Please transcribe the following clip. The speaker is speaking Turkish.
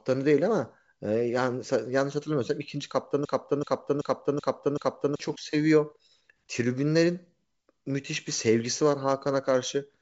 kaptanı değil ama e, yani sa- yanlış hatırlamıyorsam ikinci kaptanı çok seviyor. Tribünlerin müthiş bir sevgisi var Hakan'a karşı.